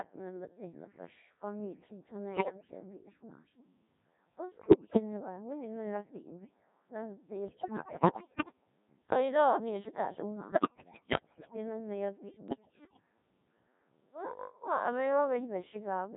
llepne lo te ra famil shi chone ne shi gac diñ shuana shi pos suñ shine vay hui nic ne rac diñ beñ ra te llal rchina ra, ro idoö nishi cashi huana ni ne ca llac diñ beñ pue ba cua beñ ba ben beñ shigab